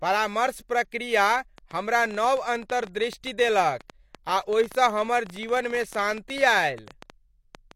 परामर्श प्रक्रिया हमरा नव अन्तर्दृष्टि देलक आ ओहिसँ हमर जीवनमे शान्ति आयल।